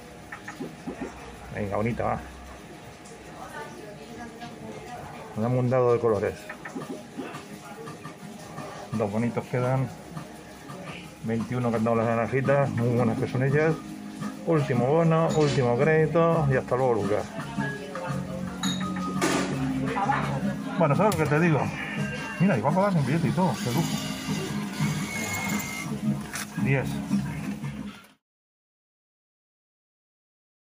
Venga, bonita, va. un dado de colores. Dos bonitos quedan. 21 cantados las naranjitas, muy buenas que son ellas. Último bono, último crédito y hasta luego, Lucas. Bueno, ¿sabes lo que te digo? Mira, y va a sin billete y todo, qué lujo. 10.